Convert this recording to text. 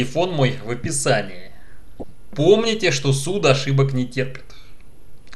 телефон мой в описании. Помните, что суд ошибок не терпит.